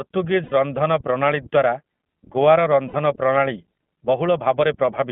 ପର୍ତ୍ତୁଗୀଜ ରନ୍ଧନ ପ୍ରଣାଳୀ ଦ୍ୱାରା ଗୋଆର ରନ୍ଧନ ପ୍ରଣାଳୀ ବହୁଳ ଭାବରେ ପ୍ରଭାବିତ